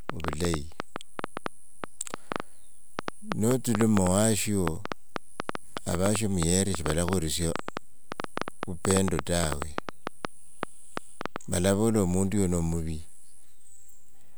vulayi nodhuluma owasho, avasho mueria shivala khwelesia upendo tawe valavola omunduyo no muvi